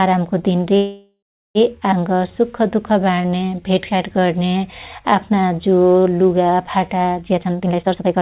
आरामको दिन रे आफन्तसंग सुख दुख बाड्न्या, भेटघाट गर्न्या ,आफना जो लुगा फाटा ज्या छन तिनलाई सरसफाई